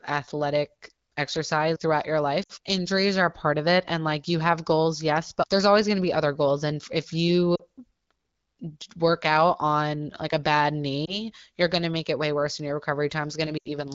athletic exercise throughout your life. Injuries are part of it. And like you have goals, yes, but there's always going to be other goals. And if you work out on like a bad knee, you're going to make it way worse and your recovery time is going to be even